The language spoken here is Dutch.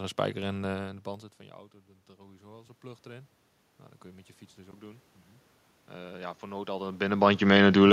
een spijker in eh, de band zit van je auto, dan je zo wel eens een plug erin. Nou, dan kun je met je fiets dus ook doen. Mhm. ja, voor nood altijd een binnenbandje mee natuurlijk.